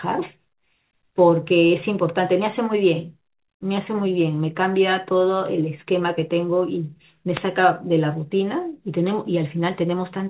dejar. porque es importante, me hace muy bien, me hace muy bien, me cambia todo el esquema que tengo y me saca de la rutina y tenemos, y al final tenemos tantas